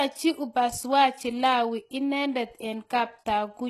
upasuaji Lawi inendet eng Kaptagunyo.